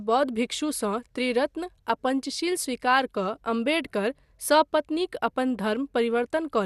बौद्ध भिक्षुसँ त्रिरत्न आ पञ्चशील स्वीकार कऽ अम्बेडकर सपत्नीक अपन धर्म परिवर्तन कऽ